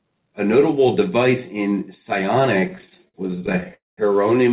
A notable device in psionics was the Hieronymus